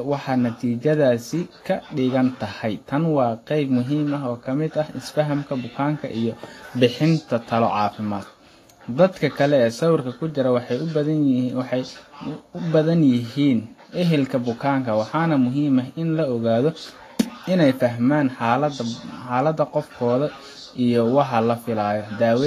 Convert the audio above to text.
waxa natiijadaasi ka dhigan tahay. Tani waa qayb muhiim ah oo ka mid ah isfahamka bukaanka iyo bixinta talo caafimaad. Dadka kale ee sawirka ku jira waxay u badan yihiin ehelka bukaanka, waxaana muhiim ah in loo oggolaado inay fahmaan xaaladda qofkooda iyo waxa la filayo daaweynta,